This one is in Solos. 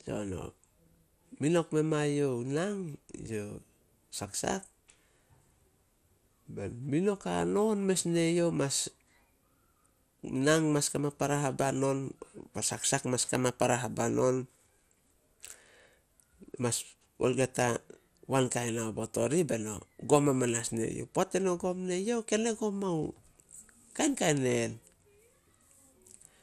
minok memae youh in nang yo saksak, minok hanon mes ne youh, nang mas koma para haban on, saksak mas koma para haban on. orih beno gom hamanas ne youh. Poat eno gom ne youh, ken e gom mao kainkain neen,